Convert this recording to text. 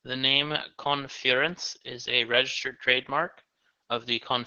The name ConFurence is a registered trademark of the